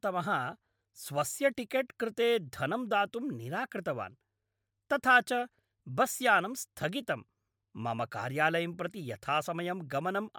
अन्यतमः स्वस्य टिकेट् कृते धनं दातुं निराकृतवान्, तथा च बस्यानम् स्थगितम्, मम कार्यालयं प्रति यथासमयं गमनम्